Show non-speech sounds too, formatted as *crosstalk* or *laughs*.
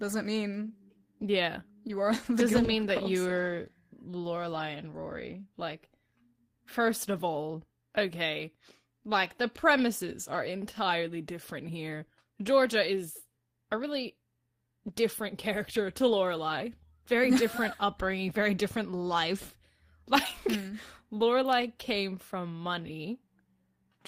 doesn't mean yeah you are. *laughs* doesn't mean Girls. that you're Lorelai and Rory. Like, first of all, okay, like the premises are entirely different here. Georgia is a really different character to Lorelai. Very *laughs* different upbringing, very different life. *laughs* Like mm. Lorelai came from money.